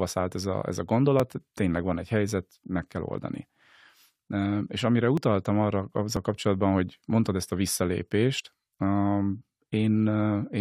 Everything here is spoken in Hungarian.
tovaszált ez a, ez a gondolat, tényleg van egy helyzet, meg kell oldani. És amire utaltam arra azzal kapcsolatban, hogy mondtad ezt a visszalépést, én, én,